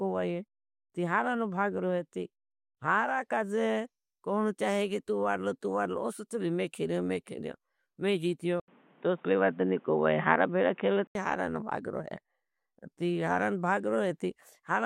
मैं एक फेर कोई देदो, मैं भुन्डलो